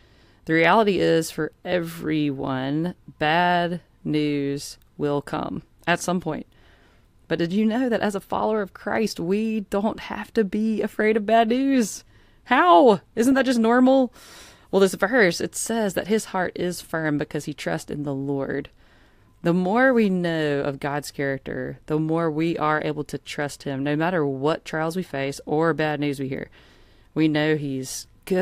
The reality is, for everyone, bad news will come at some point. But did you know that as a follower of Christ, we don't have to be afraid of bad news? How? Isn't that just normal? Well, this verse, it says that his heart is firm because he trusts in the Lord the more we know of God's character, the more we are able to trust Him, no matter what trials we face or bad news we hear. We know He's